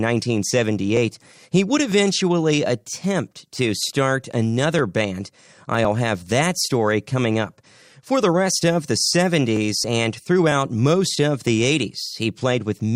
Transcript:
1978. He would eventually attempt to start another band. I'll have that story coming up. For the rest of the 70s and throughout most of the 80s, he played with